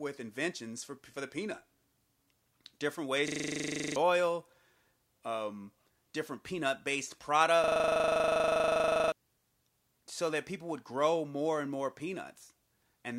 with inventions for, for the peanut. Different ways oil, um, different peanut based products, so that people would grow more and more peanuts and